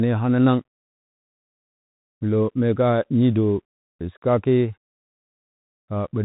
hananang la va nidə si kake a